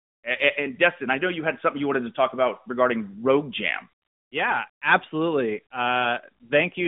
and, and Destin, I know you had something you wanted to talk about regarding Rogue Jam. Yeah, absolutely. Uh, thank you